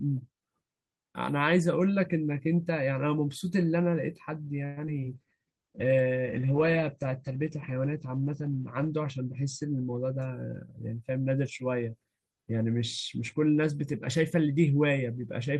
انا عايز اقول لك انك انت يعني انا مبسوط ان انا لقيت حد يعني آه الهوايه بتاعت تربيه الحيوانات عامه عنده عشان بحس ان الموضوع ده يعني فاهم نادر شويه يعني مش مش كل الناس بتبقى شايفه ان دي هوايه بيبقى شايف